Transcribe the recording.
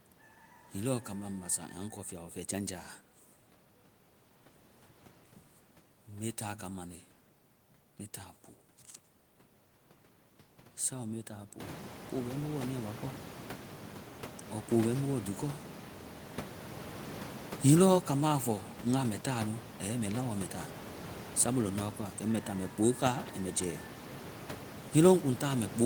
hiŋi lɔ kaamba a ŋ basa. A ŋ kɔ fiabɔ fɛjaŋja, me ta kaŋ mande. Me taa. Sabu mu me ta poo, poo bɛ niiɛ wakɔ. or poo bɛ ŋ boɔ dukɔ. Hiŋi lɔ kambá a fɔ, nga, mɛ táa nu, ɛ mɛ laowa mɛ ta sabu lɔŋdɔ a koa. Kɛmu mɛ ta mɛ kpo ka mɛ jɛ. Hiŋi lɔ ŋ kuŋ ta mɛ kpo